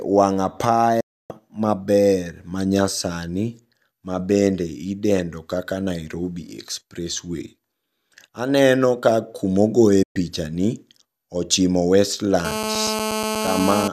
wang' apaya maber manyasani mabende idendo kaka Nairobi express way. Aneno ka kuma ogoye pichani ochimo Westlands, kama